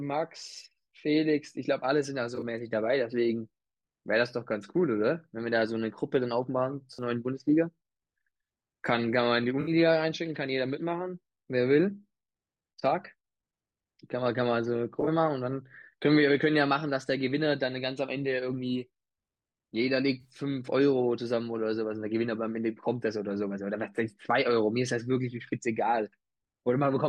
Max, Felix, ich glaube, alle sind da so mäßig dabei, deswegen wäre das doch ganz cool, oder? Wenn wir da so eine Gruppe dann aufmachen zur neuen Bundesliga. Kann, kann man in die Uniliga einschicken, kann jeder mitmachen, wer will. Zack. Kann man, kann man so eine Gruppe machen und dann können wir, wir können ja machen, dass der Gewinner dann ganz am Ende irgendwie Jeder legt 5 Euro zusammen oder sowas und der Gewinner am Ende bekommt das oder sowas. Oder was heißt 2 Euro? Mir ist das wirklich spitzegal. Oder man bekommt